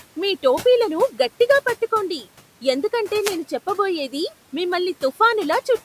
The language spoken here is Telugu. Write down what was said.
మీ టోపీలను గట్టిగా పట్టుకోండి, ఎందుకంటే నేను చెప్పబోయేది మిమ్మల్ని తుఫానులా